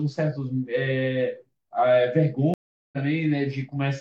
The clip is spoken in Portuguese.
uns certos, é, é, vergonha também, né, de começar